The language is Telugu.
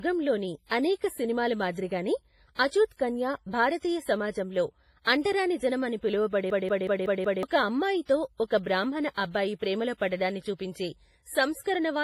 యుగంలోని అనేక సినిమాల మాదిరిగానే, అచ్చూత్ కన్య భారతీయ సమాజంలో అంటరానిజనం అని పిలువబడే ఒక అమ్మాయితో ఒక బ్రాహ్మణ అబ్బాయి ప్రేమలో పడడాన్ని చూపించే సంస్కరణవాద